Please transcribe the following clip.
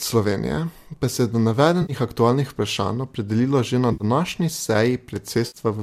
Slovenije pa se je do navedenih aktualnih vprašanj opredelilo že na današnji seji predsedstva v